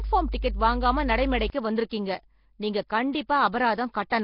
Platform ticket வாங்காமா நடைமேடைக்கு வந்துருக்கீங்க. நீங்க கண்டிப்பா அபராதம் கட்டனும்.